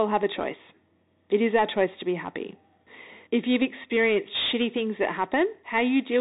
have a choice. It is our choice to be happy. If you've experienced shitty things that happen, how you deal